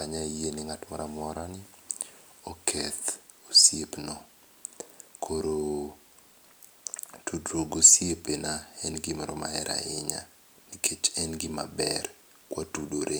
anya yie ni ng'at moro amora oketh osiep no .Koro tudruok gi osiepa na en gi moro ma ahero ahinya nikech en gi ma ber watudore